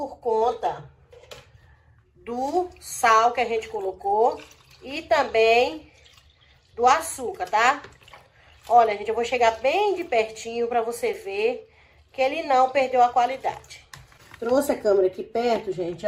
por conta do sal que a gente colocou e também do açúcar, tá? Olha, gente, eu vou chegar bem de pertinho pra você ver que ele não perdeu a qualidade. Trouxe a câmera aqui perto, gente,